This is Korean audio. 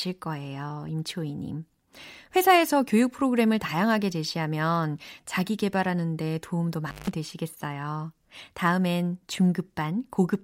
거예요. 임초희님. 회사에서 교육 프로그램을 다양하게 제시하면 자기 개발하는데 도움도 되시겠어요. 다음엔 중급반,